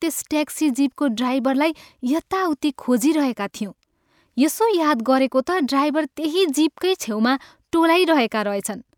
त्यस ट्याक्सी जिपको ड्राइभरलाई यताउति खोजिरहेका थियौँ, यसो याद गरेको त ड्राइभर त्यहीँ जिपकै छेउमा टोलाइरहेका रहेछन्।